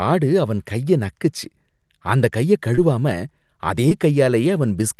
ஆடு அவன் கைய நக்குச்சு, அந்த கைய கழுவாம அதே கையாலயே அவன்